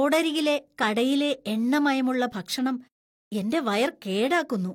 റോഡരികിലെ കടയിലെ എണ്ണമയമുള്ള ഭക്ഷണം എന്‍റെ വയര്‍ കേടാക്കുന്നു.